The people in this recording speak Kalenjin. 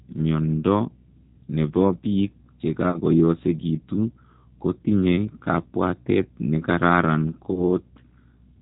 miondoo nepoo piik chekakoosegituu kotinyee kabwatet nekararan koot